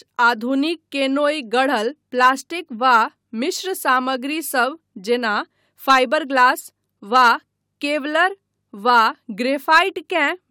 आधुनिक कैनोइ गढ़ल प्लास्टिक वा मिश्र सामग्री सभ जेना फाइबरग्लास वा केवलर वा ग्रेफाइट केँ